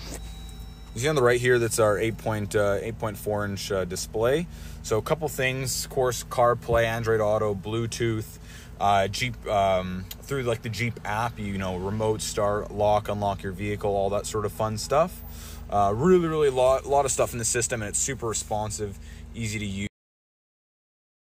You see on the right here, that's our 8.8.4 uh, inch uh, display. So a couple things, of course, CarPlay, Android Auto, Bluetooth, uh, Jeep um, through like the Jeep app, you know, remote start, lock, unlock your vehicle, all that sort of fun stuff. Uh, really, really lot lot of stuff in the system, and it's super responsive, easy to use. Wi-Fi,